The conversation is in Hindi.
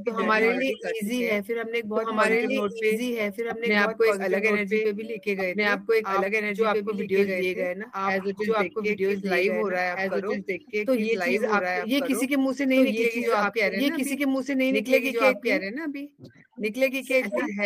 की जर्नी ऑलरेडी कर चुके हैं तो हमारे हम्म। लिए इजी है फिर हमने एक बहुत पॉजिटिव नोट पे अपने आप को एक अलग एनर्जी पे भी लेके गए थे आप जो आपको वीडियोस दिए गए ना एज इट इज देख के कि लाइव हो रहा है आप करो तो ये चीज आप ये किसी के मुंह से नहीं निकलेगी जो आप कह रहे हैं ना अभी निकलेगी क्या इतनी